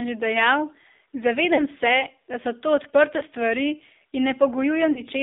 že dejal, zavedam se, da so to odprte stvari in ne pogojujem ničesar